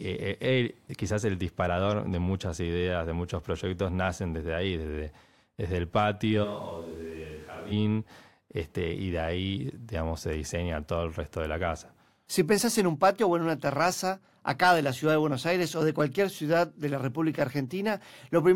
eh, eh, quizás el disparador de muchas ideas, de muchos proyectos nacen desde ahí, desde, desde el patio o desde el jardín, este, y de ahí, digamos, se diseña todo el resto de la casa. Si pensás en un patio o en una terraza, acá de la ciudad de Buenos Aires o de cualquier ciudad de la República Argentina, lo